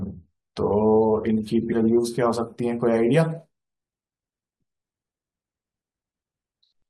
तो इनकी वैल्यूज क्या हो सकती हैं कोई आइडिया